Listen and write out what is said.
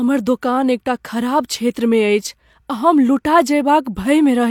हमर दोकान एकटा खराब क्षेत्रमे अछि आ हम लुटा जयबाक भयमे